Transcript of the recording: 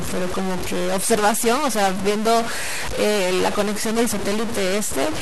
pero como que observación, o sea, viendo eh, la conexión del satélite este,